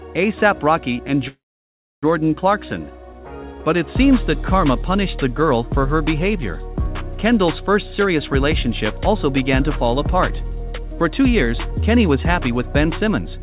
ASAP Rocky and Jordan Clarkson. But it seems that karma punished the girl for her behavior. Kendall's first serious relationship also began to fall apart. For two years, Kenny was happy with Ben Simmons.